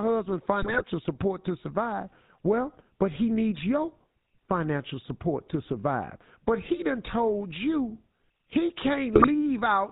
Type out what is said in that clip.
husband's financial support to survive. Well, but he needs your financial support to survive. But he done told you he can't leave out,